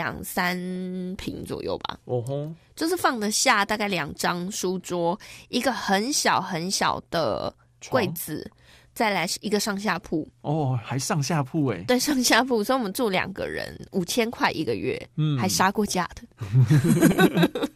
两三平左右吧。哦，就是放得下大概两张书桌，一个很小很小的柜子，再来一个上下铺。哦，还上下铺哎？对，上下铺。所以我们住两个人，五千块一个月，嗯，还杀过价的。